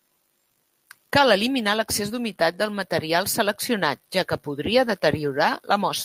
Cal eliminar l'excés d'humitat del material seleccionat, ja que podria deteriorar la